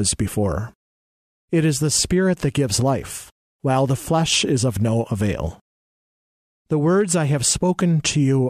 before? It is the Spirit that gives life, while the flesh is of no avail. The words I have spoken to you